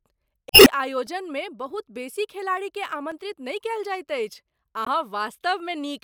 आयोजनमे बहुत बेसी खेलाड़ीकेँ आमन्त्रित नहि कयल जाइत अछि। अहाँ वास्तवमे नीक